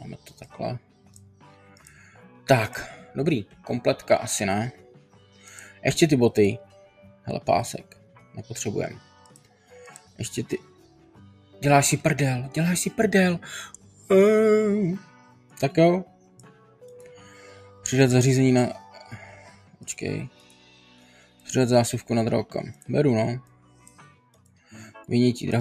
Máme to takhle. Tak, dobrý. Kompletka asi ne. Ještě ty boty. Hele, pásek. Nepotřebujeme. Ještě ty Děláš si prdel, děláš si prdel. Ehm. Tak jo. Přidat zařízení na... Počkej. Přidat zásuvku na drahokam. Beru no. Vynětí